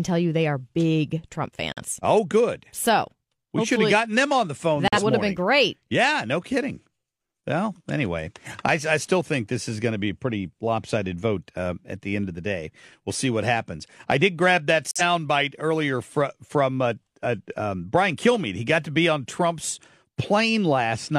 tell you they are big Trump fans. Oh, good. So we should have gotten them on the phone. That would have been great. Yeah, no kidding. Well, anyway, I, I still think this is going to be a pretty lopsided vote uh, at the end of the day. We'll see what happens. I did grab that soundbite earlier fr- from uh, uh, um, Brian Kilmeade. He got to be on Trump's plane last